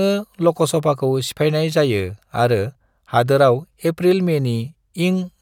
लोकसभाखौ सिफाइनाय जायो आरो हादोराव एफ्रिल-मेनि इं